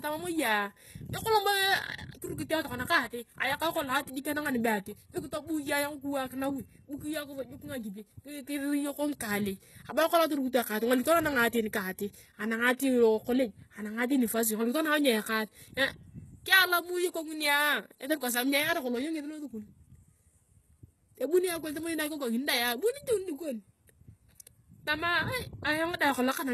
tama moia be kulong bo kirukit ayong tokona ka ati ayaka kolong ati anang nibe ati be kitobu iyong ayong kiwak nawi bu iyong ayang kisujuk ngakipi kisiyok ngikalei, anibo kolong atorukito kati kingolik tokona anang ati nika ati anang ati lokoj, anag ati uniposti kingolik tokona anyu ekaasi. Kilaumu iyong ikoku nginia kotere kwa sababu nyiera kolong iyong ngesi losuku. Ebuni akulif moi na ikoku kangini dea ebuni tu nikon tamaa ayong dae kolong